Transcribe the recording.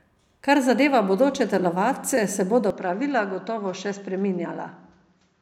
Kar zadeva bodoče telovadce, se bodo pravila gotovo še spreminjala.